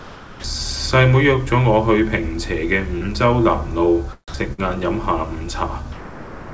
細妹約左我去坪輋嘅五洲南路食晏飲下午茶